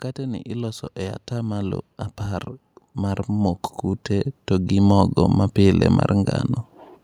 Mkate ni iloso e ata malo apar mar mok kute, to gi mogo ma pile mar ngano.